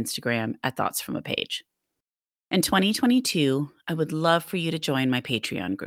Instagram at Thoughts from a Page. In 2022, I would love for you to join my Patreon